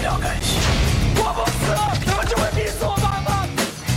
了干系。我不死，你们就会逼死我妈妈。